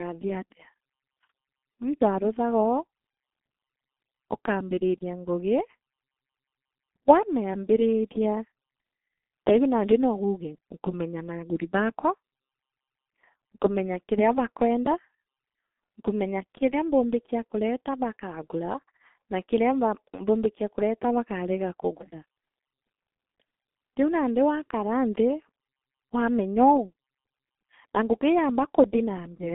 ikathii atia muntu aruthogoo ukaambiriria ngugi waamiambiriria teu nandi nouge nkumenyana na aguri baakwa nkumenya kiria baakwenda nkamonya kiria mbumbikia kureeta bakaagura na kiiria baa mbumbikia kuleta bakaanga kugura riu nandi waakara nthi waamenyou na ngugi yamba kathi na mbere.